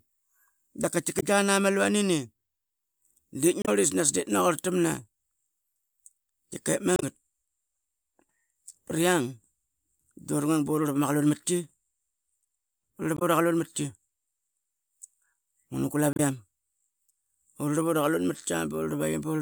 da katkika gia na ma luan ini ip ngurlisnas dip na quarl tamna, Dep magat priang du rangang bu rarlap ura klun matki nguan glavian urarlap ura klun matki urartap burarlap,